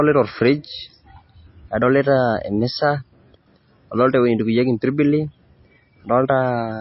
adolita o fridge ,nadolita emisa, adolta ewuei nitobirieki mpirbili, adolta